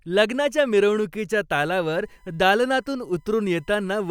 लग्नाच्या मिरवणुकीच्या तालावर दालनातून उतरून येताना